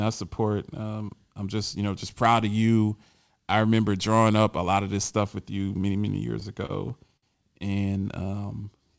I support? Um, I'm just you know just proud of you. I remember drawing up a lot of this stuff with you many many years ago, and um,